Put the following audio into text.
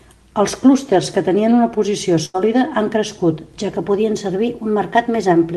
Els clústers que tenien una posició sòlida han crescut, ja que podien servir un mercat més ampli.